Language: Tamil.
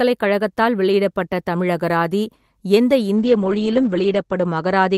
கழகத்தால் வெளியிடப்பட்ட தமிழ் அகராதி, எந்த இந்திய மொழியிலும் வெளியிடப்படும் அகராதிகளில்